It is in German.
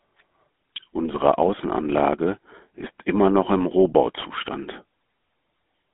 Unsere Außenanlage ist immer noch im Rohbauzustand.